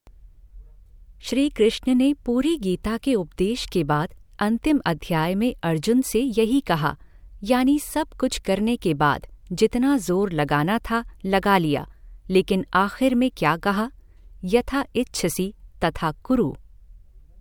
श्रीकृष्ण ने पूरी गीता के उपदेश के बाद अंतिम अध्याय में अर्जुन से यही कहा, यानि सब कुछ करने के बाद, जितना जोर लगाना था लगा लिया लेकिन आख़िर में क्या कहा, यथा इच्छसि तथा कुरु।